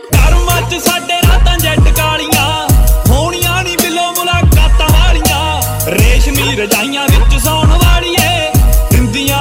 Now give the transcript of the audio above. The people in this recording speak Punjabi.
ਸਾਡੇ ਰਾਤਾਂ ਜੱਟ ਕਾਲੀਆਂ ਹੋਣੀਆਂ ਨਹੀਂ ਮੁਲਾਕਾਤਾਂ ਵਾਲੀਆਂ ਰੇਸ਼ਮੀ ਰਜਾਈਆਂ ਵਿੱਚ ਸੌਣ ਵਾਲੀਏ ਦਿੰਦੀਆਂ